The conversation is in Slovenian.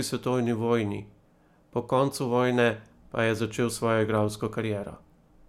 svetovni vojni, po koncu vojne pa je začel svojo igralsko kariero.